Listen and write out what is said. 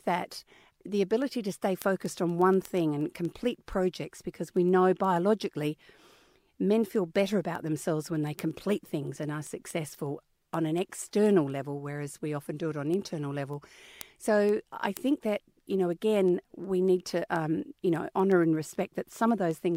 that, the ability to stay focused on one thing and complete projects because we know biologically men feel better about themselves when they complete things and are successful on an external level, whereas we often do it on internal level. So I think that you know again we need to um, you know honour and respect that some of those things